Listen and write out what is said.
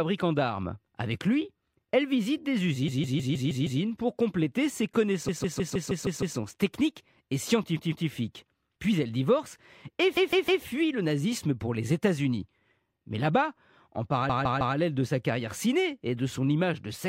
fabricant d'armes. Avec lui, elle visite des usines pour compléter ses connaissances techniques et scientifiques. Puis elle divorce et fuit le nazisme pour les États-Unis. Mais là-bas, en parallèle de sa carrière ciné et de son image de sexe